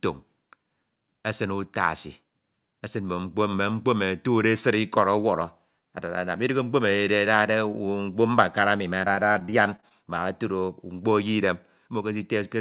ntoñ, esin utasi, esin mme mkpo mme mkpo emi otude esid Ikọd ọwọrọ adade anam, Idihe mkpo emi edide adade mkpo mbakara emi ada adiam mak otu do mkpo eyie Idem, mmo ekesi